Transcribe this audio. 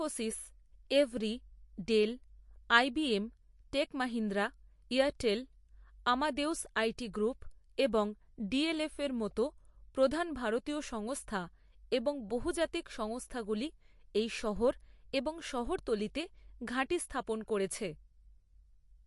Infosys, Avery, Dell, IBM, Tech Mahindra, Airtel, Amadeus IT group এবং ডিএলএফের মতো প্রধান ভারতীয় সংস্থা এবং বহুজাতিক সংস্থাগুলি এই শহর এবং শহরতলিতে ঘাঁটি স্থাপন করেছে।